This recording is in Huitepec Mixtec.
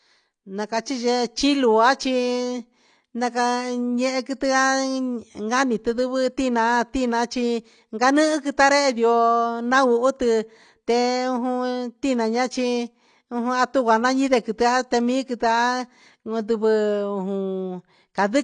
Na cachi yee chi lua chi na canyehe quitia nani tucu sivi tinaa tinaa chi ganihin ta re yo na guhu te jum tinaa chi natuhu nani maan quiti temi quitia andivɨ ta ndiqui